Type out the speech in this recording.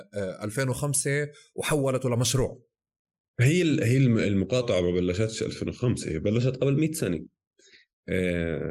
2005 آه، آه، وحولته لمشروع هي هي المقاطعه ما بلشتش 2005 هي بلشت قبل 100 سنه آه،